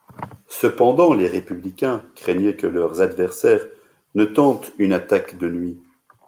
Cependant les Républicains craignaient que leurs adversaires ne tentent une attaque de nuit.